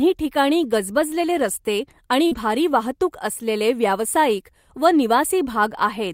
ठिकाणी गजबजलेले रस्ते आणि भारी वाहतूक असलेले व्यावसायिक व निवासी भाग आहेत.